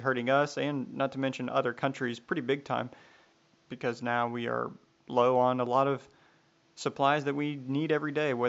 hurting us and not to mention other countries pretty big time because now we are low on a lot of supplies that we need every day, whether